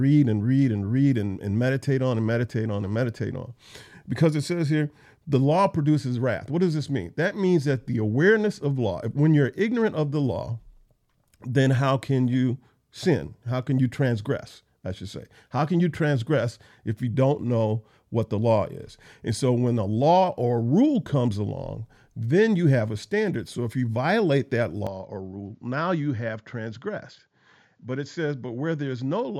read and read and read and, and meditate on and meditate on and meditate on. Because it says here, the law produces wrath. What does this mean? That means that the awareness of law, when you're ignorant of the law, then how can you sin? How can you transgress? I should say. How can you transgress if you don't know what the law is? And so when a law or a rule comes along, then you have a standard. So if you violate that law or rule, now you have transgressed. But it says, but where there's no